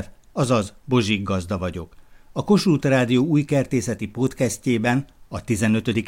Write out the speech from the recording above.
azaz Bozsik gazda vagyok. A Kossuth Rádió új kertészeti podcastjében, a 15.